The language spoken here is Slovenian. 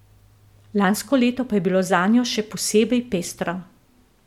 Lansko leto pa je bilo zanjo še posebej pestro.